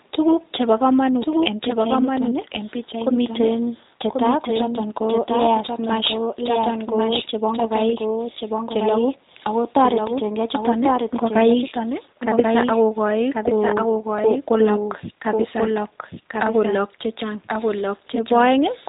Tuguk chebo komonut en pichainiton ii komiten chetaa choton koo layers mash choton ko chebo ingokaik chelogu, ako toreti chengechuton ingokaik kabisa akokochi kolok kabisa ak kolok chechang,